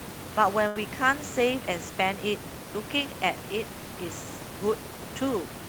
but when we can't save and spend it looking at it is good too